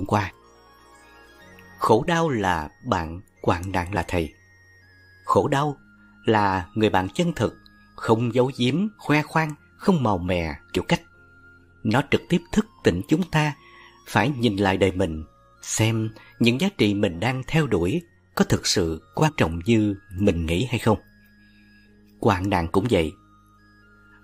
qua khổ đau là bạn hoạn nạn là thầy khổ đau là người bạn chân thực không giấu giếm, khoe khoang, không màu mè kiểu cách. Nó trực tiếp thức tỉnh chúng ta phải nhìn lại đời mình, xem những giá trị mình đang theo đuổi có thực sự quan trọng như mình nghĩ hay không. Hoạn nạn cũng vậy.